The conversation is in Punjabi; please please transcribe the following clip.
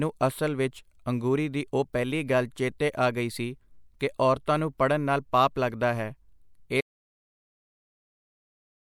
ਅਸਲ ਵਿਚ ਅੰਗੂਰੀ ਦੀ ਉਹ ਪਹਿਲੀ ਗੱਲ ਚੇਤੇ ਆ ਗਈ ਸੀ ਕਿ ਔਰਤਾਂ ਨੂੰ ਪੜ੍ਹਣ ਨਾਲ ਪਾਪ ਲਗਦਾ ਹੈ,